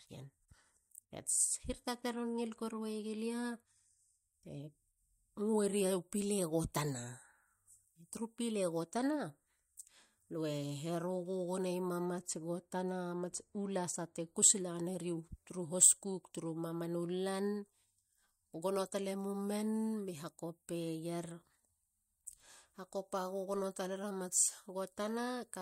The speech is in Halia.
rien. Ats hirata teron ngil koruegilia e ngueria pile gotana. Tru pile gotana. lue heru gugone iemats gotana. mats. mats ulasa te kus la neri tru hoskuk tru mamanu lan. Gono talemumen mi hakopeier. hakopa gugono talar a mats gotana.